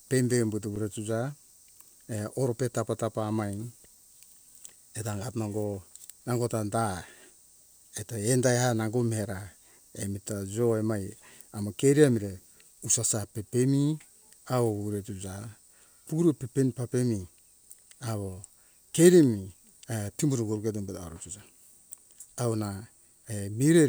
pembe umbuto ura suza e orope tapa tapa maim eto hangat nongo nangota da eto anda ha nango miera emi ta joe mai amo keri amure usasa pepemi awo uretusuza puruta pepemi papemi awo keri mi e tumbuda vambeda aro ususa awona e mireri